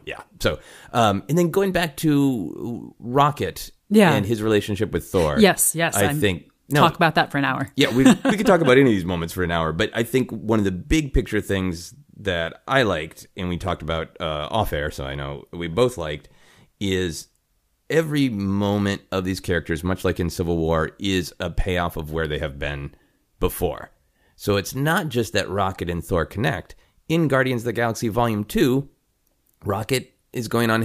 yeah. So, um, and then going back to Rocket yeah. and his relationship with Thor. Yes, yes. I I'm... think no, talk about that for an hour. yeah, we we could talk about any of these moments for an hour, but I think one of the big picture things that I liked, and we talked about uh, off air, so I know we both liked, is every moment of these characters, much like in Civil War, is a payoff of where they have been before. So it's not just that Rocket and Thor connect. In Guardians of the Galaxy Volume 2, Rocket is going on